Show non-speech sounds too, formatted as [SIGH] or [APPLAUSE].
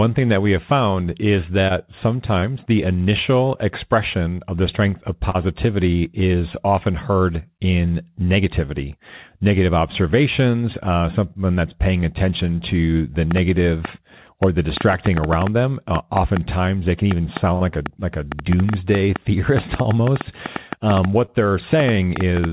one thing that we have found is that sometimes the initial expression of the strength of positivity is often heard in negativity, negative observations, uh, someone that's paying attention to the negative or the distracting around them. Uh, oftentimes, they can even sound like a like a doomsday [LAUGHS] theorist almost. Um, what they're saying is